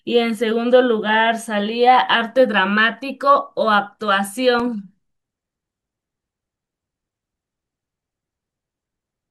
y en segundo lugar salía arte dramático o actuación.